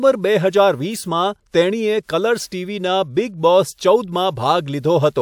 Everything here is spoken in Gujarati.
બે હજાર વીસમાં, તેણીએ કલર્સ ટીવીના 'બિગ બોસ ચૌદ' માં ભાગ લીધો હતો.